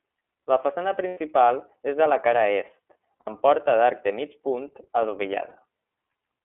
La façana principal és a la cara est, amb porta d'arc de mig punt adovellada.